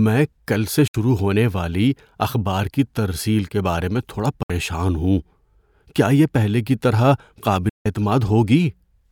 میں کل سے شروع ہونے والی اخبار کی ترسیل کے بارے میں تھوڑا پریشان ہوں۔ کیا یہ پہلے کی طرح قابل اعتماد ہوگی؟